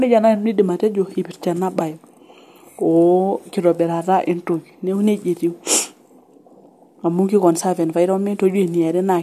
nejia naai nanu aidim atejo ipirta ena baye onkitobirata entoki neku nejia etiu amu ki conserve environment todua eniare naa